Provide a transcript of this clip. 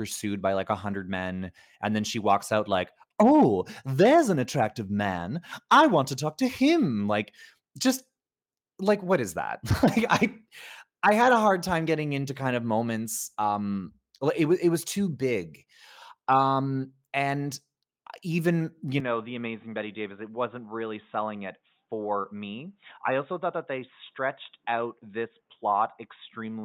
pursued by like a hundred men, and then she walks out like, "Oh, there's an attractive man. I want to talk to him." Like, just like what is that like i i had a hard time getting into kind of moments um it was it was too big um and even you know the amazing bette davis it wasn't really selling it for me i also thought that they stretched out this plot extremely